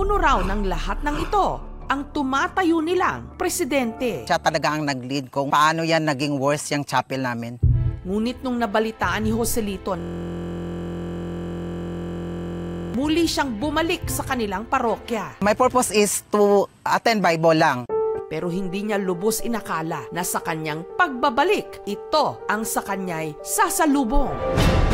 raw ng lahat ng ito, ang tumatayo nilang presidente. Siya talaga ang nag-lead kung paano yan naging worse yung chapel namin. Ngunit nung nabalitaan ni Joselito na muli siyang bumalik sa kanilang parokya. My purpose is to attend Bible lang pero hindi niya lubos inakala na sa kanyang pagbabalik, ito ang sa kanya'y sasalubong.